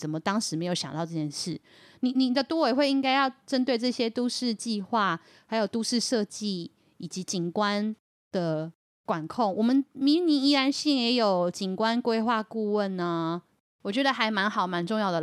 怎么当时没有想到这件事？你你的都委会应该要针对这些都市计划、还有都市设计以及景观的。管控，我们迷你宜兰县也有景观规划顾问呢，我觉得还蛮好、蛮重要的